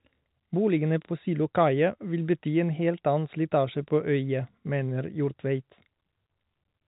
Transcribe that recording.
Boligene på Silokaia vil bety en helt annen slitasje på øya, mener Jortveit.